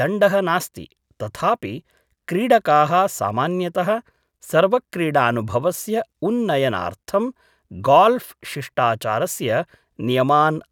दण्डः नास्ति तथापि क्रीडकाः सामान्यतः सर्वक्रीडानुभवस्य उन्नयनार्थं गाल्फ़् शिष्टाचारस्य नियमान्